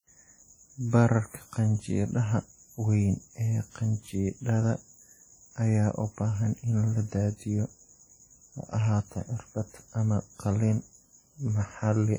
Bararka qanjidhada weyn ee qanjidhada ayaa u baahan in la daadiyo, ha ahaato irbad ama qaliin maxalli